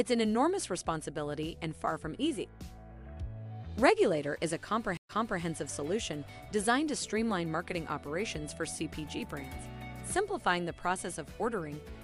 It's an enormous responsibility and far from easy. Regulator is a comprehensive solution designed to streamline marketing operations for CPG brands, simplifying the process of ordering,